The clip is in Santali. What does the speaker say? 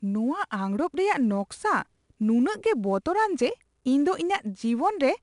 ᱱᱚᱶᱟ ᱟᱸᱜᱨᱚᱯ ᱨᱮᱭᱟᱜ ᱱᱚᱠᱥᱟ ᱱᱩᱱᱟᱹᱜ ᱜᱮ ᱵᱚᱛᱚᱨᱟᱱ ᱡᱮ ᱤᱧ ᱫᱚ ᱤᱧᱟᱜ ᱡᱤᱵᱚᱱ ᱨᱮ